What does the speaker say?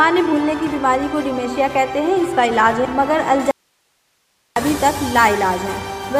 सामान्य भूलने की बीमारी को डिमेशिया कहते हैं इसका इलाज है मगर अल्जाइमर्स अभी तक लाइलाज है